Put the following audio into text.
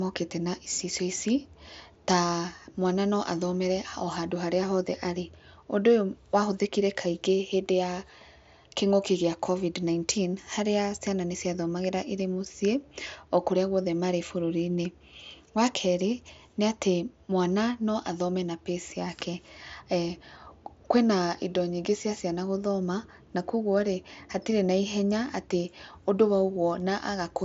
mokĩte na icicio ici ta, mwana no athomere o handũ hothe arĩ, ũndũ ũyũ wathũthĩkire kaingĩ hĩndĩ ya kĩng'ũki ya COVID-19 harĩa ciana nĩ cia thomagĩra mũciĩ o kũrĩa marĩ bũrũri-inĩ, wa kerĩ nĩ atĩ mwana no athome na pace yake, kwĩna indo nyingĩ cia ciana gũthoma na kwoguo rĩ hatirĩ na ihenya atĩ ũndũ wauguo na afa